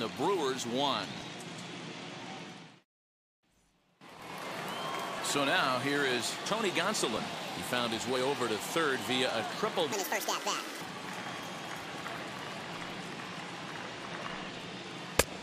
the Brewers 1. So now here is Tony Gonsolin. He found his way over to third via a triple in his first at bat.